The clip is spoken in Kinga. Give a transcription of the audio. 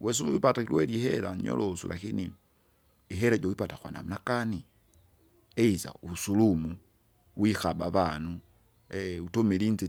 Wesa uvipate kweri ihera nyorosu lakini, ihere juwipata kwa namna gani? eidha kuwusulumu, wikaba avanu, utumila inzira